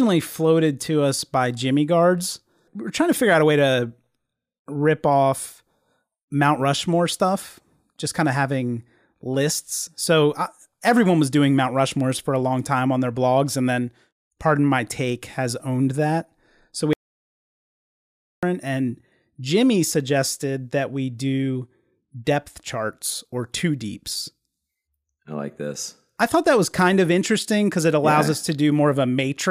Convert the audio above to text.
floated to us by Jimmy Guards. We are trying to figure out a way to rip off Mount Rushmore stuff, just kind of having lists. So uh, everyone was doing Mount Rushmores for a long time on their blogs, and then Pardon My Take has owned that. So we different. And Jimmy suggested that we do depth charts or two deeps. I like this. I thought that was kind of interesting because it allows yeah. us to do more of a matrix